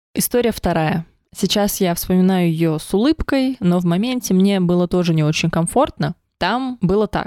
История вторая. Сейчас я вспоминаю ее с улыбкой, но в моменте мне было тоже не очень комфортно, там было так.